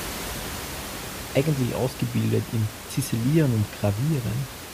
Eigentlich ausgebildet im Ziselieren und Gravieren